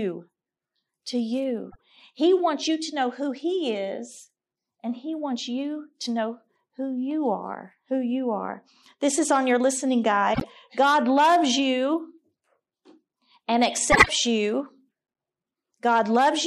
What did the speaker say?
you, to you. He wants you to know who he is, and he wants you to know who you are, who you are. This is on your listening guide. God loves you and accepts you. God loves